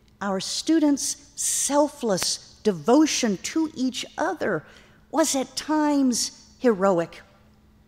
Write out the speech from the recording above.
Our students' selfless devotion to each other was at times heroic.